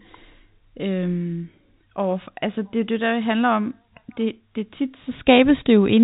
Øhm, og, altså det er det, der handler om, det, det tit så skabes det jo inde